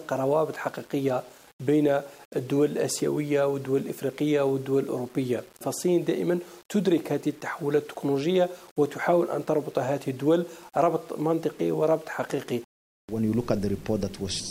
روابط حقيقيه بين الدول الآسيوية والدول الإفريقية والدول الأوروبية فالصين دائما تدرك هذه التحولات التكنولوجية وتحاول أن تربط هذه الدول ربط منطقي وربط حقيقي uh,